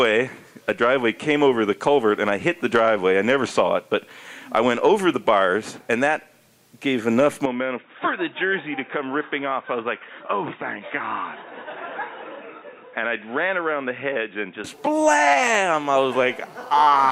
a driveway came over the culvert, and I hit the driveway. I never saw it, but I went over the bars, and that gave enough momentum for the jersey to come ripping off. I was like, "Oh, thank God!" And I ran around the hedge and just blam! I was like,